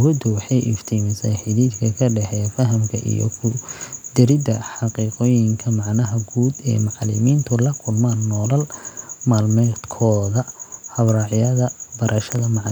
Awooddu waxay iftiimisaa xidhiidhka ka dhexeeya fahamka iyo ku daridda xaqiiqooyinka macnaha guud ee macallimiintu la kulmaan nolol maalmeedkooda habraacyada barashada